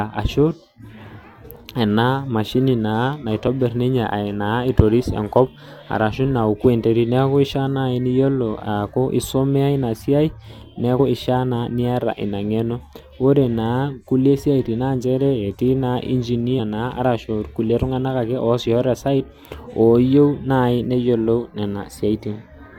ashu naa mashinini naa naitobir ninye na aitoris enkop ashu naoku enterit niaku eishaa naaji niaku eisomea ina siai niaku ishaa naa niata ina ngeno ore naa kulie siatin naa nchere etii naa engineer ashu rkulie tunganak ake oasisho te site oyieu nasji neyiolou ena siai